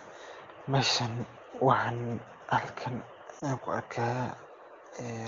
Meeshan waxaan ku arkaa